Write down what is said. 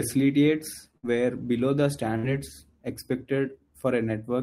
facilities were below the standards expected for a network